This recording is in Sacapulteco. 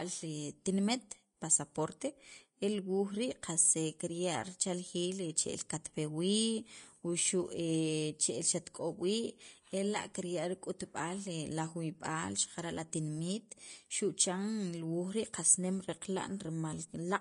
tinimet, pasaporte, el wuuj rii' qas kirya' richaljiil che'el katpe wii' wuxu' che'el xatk'ob' wii' ela' kirya' rik'utb'al lajuyb'al xaqara' la tinimit xu' chan li wuuj rii' qas nem reqla'n rimal laaq'